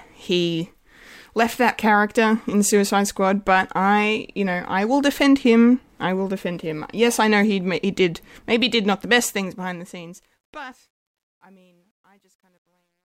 he left that character in Suicide Squad. But I, you know, I will defend him. I will defend him. Yes, I know he he did maybe did not the best things behind the scenes, but I mean, I just kind of blame